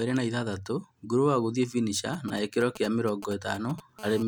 ĩlĩ na ithathatũ, grower gũthie finisher na gĩkĩro kĩa